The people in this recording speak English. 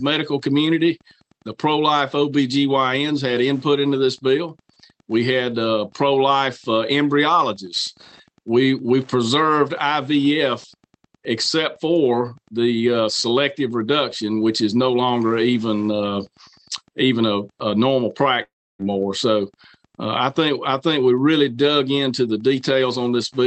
medical community, the pro life OBGYNs had input into this bill. We had uh, pro life uh, embryologists we we preserved IVF except for the uh, selective reduction, which is no longer even uh, even a, a, normal practice anymore. So uh, I think I think we really dug into the details on this